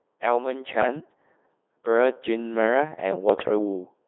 Edmund Chen Beurel Jean Marie and Walter Woon